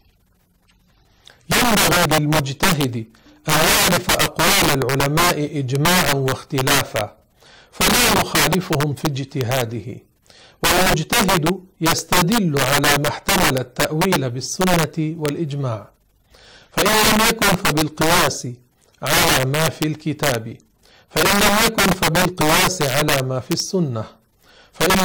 ينبغي للمجتهد أن يعرف أقوال العلماء إجماعا واختلافا فلا يخالفهم في اجتهاده والمجتهد يستدل على ما احتمل التأويل بالسنة والإجماع فإن لم يكن فبالقياس على ما في الكتاب فإن لم يكن فبالقياس على ما في السنة فإن